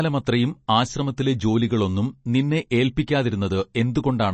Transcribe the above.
ഇക്കാലമത്രയും ആശ്രമത്തിലെ ജോലികളൊന്നും നിന്നെ ഏൽപിക്കാതിരുന്നത് എന്തുകൊണ്ടാണെന്ന്